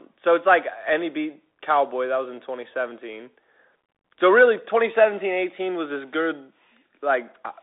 so it's like any beat Cowboy. That was in 2017. So really, 2017 18 was as good. Like